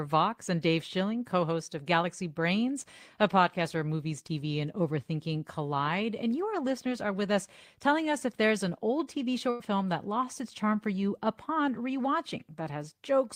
Vox, and Dave Schilling, co-host of Galaxy Brains, a podcast where movies, TV, and overthinking collide. And you, our listeners, are with us telling us if there's an old TV show or film that lost its charm for you upon rewatching that has jokes